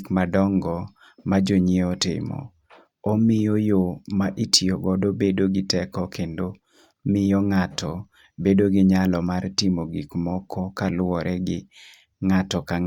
madongo ma jonyiewo timo. Omiyo yoo ma itiyo godo bedo gi teko kendo miyo ng'ato bedo gi nyalo mar timo gik moko kaluwore gi ng'ato ka